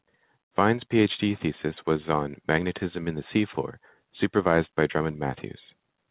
Vine's PhD thesis was on 'Magnetism in the Seafloor', supervised by Drummond Matthews.